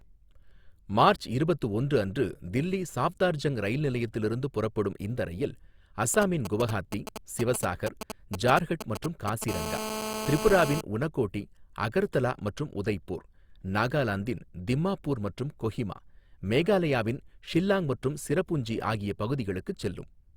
March இருபத்து ஒன்று அன்று தில்லி சாஃப்தார்ஜங் ரயில் நிலையத்திலிருந்து புறப்படும் இந்த ரயில், அசாமின் குவஹாத்தி, சிவசாகர், ஜார்ஹட் மற்றும் காசிரங்கா, திரிபுராவின் உனகோடி, அகர்தலா மற்றும் உதய்பூர், நாகாலாந்தின் திம்மாப்பூர் மற்றும் கொஹிமா, மேகாலயாவின் ஷில்லாங் மற்றும் சிரபுஞ்சி ஆகிய பகுதிகளுக்குச் செல்லும்.